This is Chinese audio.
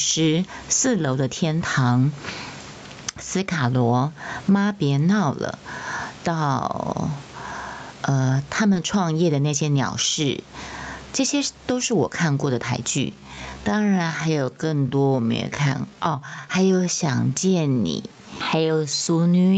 师》，《四楼的天堂》，《斯卡罗》，妈别闹了，到呃，他们创业的那些鸟事，这些都是我看过的台剧。当然还有更多我没有看哦，还有想见你。还有《熟女